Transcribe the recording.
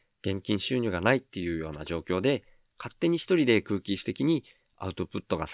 現金収入がないっていうような状況で、勝手に一人で空気質的にアウトプットが